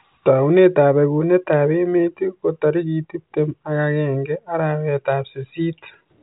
Taunet ap bekuneet ap emeet ko tarikit tiptem ak agenge arawet ap sisist